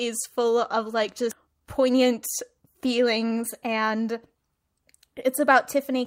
is full of like just poignant feelings and it's about Tiffany